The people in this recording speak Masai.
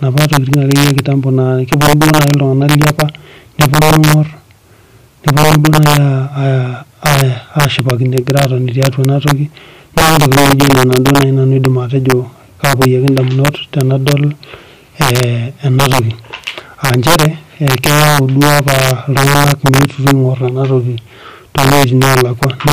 napaa tokitin ee ekitambo naa kepuonu iltung'ana liapa nepuonu aing'or nepuonu najii ashipakino egira atoni tiatua enewueji neeku ntokitin naijio Nena nanu aidim atejo kapuonuki ndamunot tenadol enatoki aa njere keyau iltung'ana duo apa metu aing'or ena toki too wuejitin nelakua